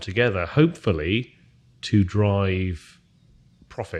together, hopefully, to drive profit.